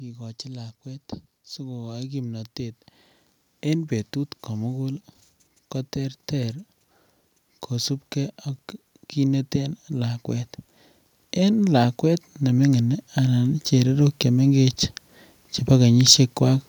kigochi lakwet sigogoi kimnotet en betut komugul ko terter kosubgee ak kit neten lakwet. En lakwet nemingin anan chererok chemegech chebo kenyisiekwak